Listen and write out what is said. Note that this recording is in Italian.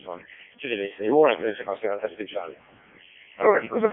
persone. Ce deve essere una per essere una serata speciale. Allora, che cosa